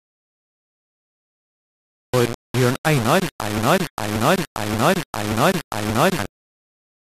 For Bjørn Einar er jo